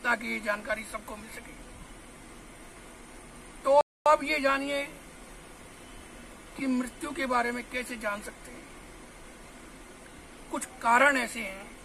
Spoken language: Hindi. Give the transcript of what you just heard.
ताकि ये जानकारी सबको मिल सके तो आप ये जानिए कि मृत्यु के बारे में कैसे जान सकते हैं कुछ कारण ऐसे हैं